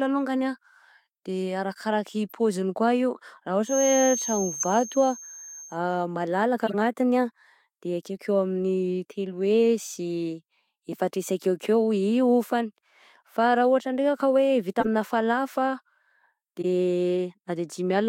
alongany de arakaraky paoziny ko io ra ohatra oe trano vato malalaka anatiny de akekeo amin'ny telo hesy, efatra hesy akekeo ny oafany, fa raha ohatra ndraika vitan'ny falafa de na dimy alina